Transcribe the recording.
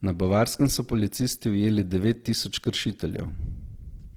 Na Bavarskem so policisti ujeli devet tisoč kršiteljev.